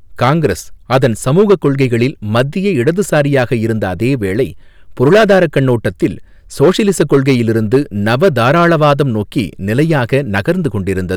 காங்கிரஸ் அதன் சமூகக் கொள்கைகளில் மத்திய இடதுசாரியாக இருந்த அதேவேளை, பொருளாதாரக் கண்ணோட்டத்தில் சோஷிலிஸக் கொள்கையிலிருந்து நவதாராளவாதம் நோக்கி நிலையாக நகர்ந்து கொண்டிருந்தது.